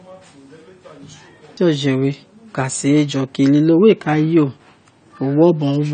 di oje we woka sērē jọ, elilo we éè ka ye, owi ọbọn ni ubo